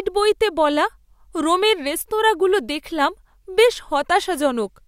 বইতে বলা রোমের রেস্তোরাঁগুলো দেখলাম বেশ হতাশাজনক।